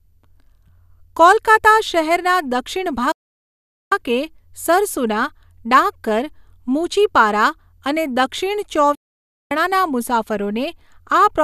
કોલકાતા શહેરના દક્ષિણ ભાગો કે સરસુના, ડાકઘર, મુચીપારા અને દક્ષિણ ચોવીસ પરગણાના મુસાફરોને આ